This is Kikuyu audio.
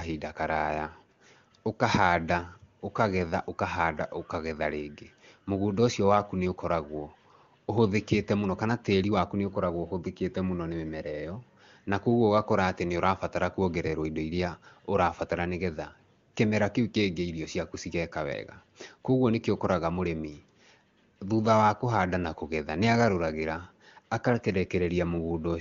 kahinda karaya, ũkahanda, ũkagetha, ũkahanda, ũkagetha rĩngĩ, mũgũnda ũcio waku nĩ ũkoragwo ũhũthĩkĩte mũno kana tĩri nĩ ũkoragwo ũhũthĩkĩte mũno nĩ mĩmera ĩyo, na koguo ũgakora atĩ nĩ ũrabatara kuongererwo indo iria ũrabatara, nĩgetha kĩmera kĩu kĩngĩ irio ciaku cigeka wega, koguo nĩkĩo ũkoraga mũrĩmi thutha wa kũhanda na kũgetha nĩ agarũragĩra agakĩrekereria mũgũnda